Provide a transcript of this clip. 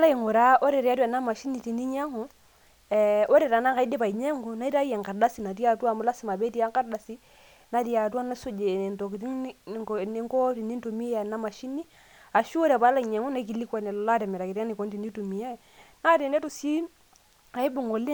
ainguraa ore tiatua ena mashini tininyangu eeh ore tenaa kaidipa ainyangu naitayu enkardasi natii atua amu lasima petii enkardasi natii atua nasujie ntokitin eninko tenintumia ena mashini ashu ore palo ainyangu naikilikwan lelo laatimirakita enikoni tenitumiae naa tenitu sii, kaibung oleng